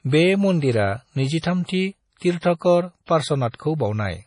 बे मनदिरा 23 थि तीर्थंकर पार्श्वनाथखौ बावनाय ।